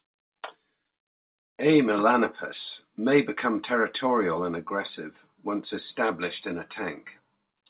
"A. melanopus" may become territorial and aggressive once established in a tank.